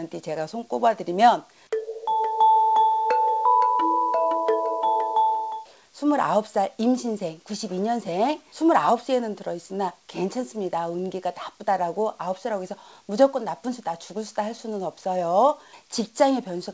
띠 제가 손꼽아드리면 스물아홉 살 임신생, 구십이 년생 스물아홉 수에는 들어있으나 괜찮습니다. 운기가 나쁘다라고 아홉 수라고 해서 무조건 나쁜 수다, 죽을 수다 할 수는 없어요. 직장의 변수가